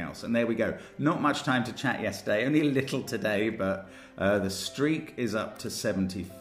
else. And there we go. Not much time to chat yesterday, only a little today, but uh, the streak is up to 74.